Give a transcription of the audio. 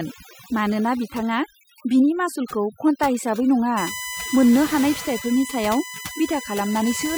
मानोना बिथाङा बिनि मासुलखौ घन्टा हिसाबै नङा, मोन्नो हानाय फिथायफोरनि सायाव बिथा खालामनानैसो